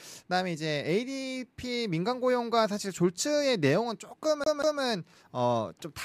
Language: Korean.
그다음에 이제 ADP 민간 고용과 사실 졸츠의 내용은 조금은 어, 좀